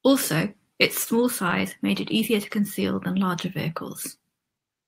Also, its small size made it easier to conceal than larger vehicles.